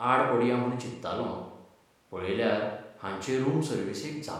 आड पडया म्हूण चिंत्तालों, पळयल्यार हांचे रूम सर्विसेक